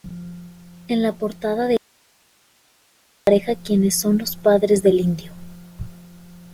En la portada del pareja quienes son los padres del Indio.